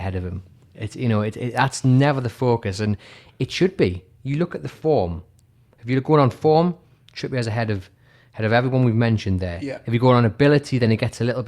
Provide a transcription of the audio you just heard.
ahead of him. It's you know it, it, that's never the focus, and it should be. You look at the form. If you're going on form, Trippier is ahead of ahead of everyone we've mentioned there. Yeah. If you go on ability, then it gets a little